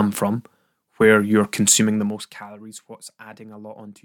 from, where you're consuming the most calories, what's adding a lot onto